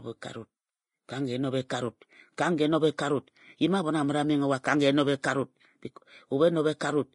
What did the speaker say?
e kare wut. Ka nga e nob e kare wut, ka nga e nob e kare wut. Yim abhon amire a menghe wa, abhon amire a menghe wa kangba e nob e kare wut ka nga e nob e kare wut,